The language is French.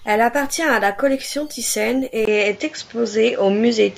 Elle appartient à la Collection Thyssen et est exposée au Musée